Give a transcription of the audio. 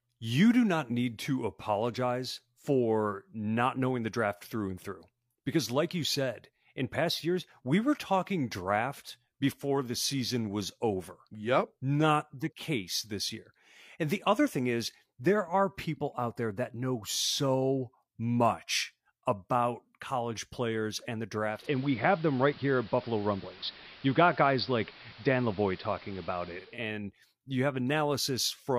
you do not need to apologize for not knowing the draft through and through. Because, like you said, in past years, we were talking draft before the season was over. Yep. Not the case this year. And the other thing is, there are people out there that know so much about college players and the draft, and we have them right here at Buffalo Rumblings. You've got guys like Dan Lavoie talking about it, and you have analysis